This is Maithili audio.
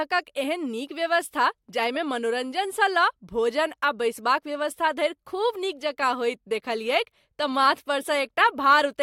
एहन नीक व्यवस्था जाहिमे मनोरञ्जनसँ लऽ भोजन आ बैसबाक व्यवस्था धरि खूब नीक जकाँ होइत देखलियैक तँ माथ परसँ एकटा भार